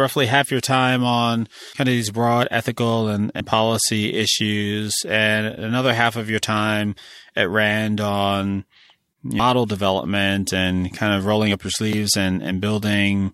roughly half your time on kind of these broad ethical and, and policy issues, and another half of your time at Rand on you model development and kind of rolling up your sleeves and, and building